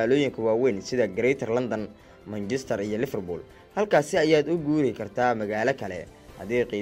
magaalooyinka waaweyn sida greater london manchester iyo liverpool halkaasi ayaad u guuri kartaa magaalo kale haddii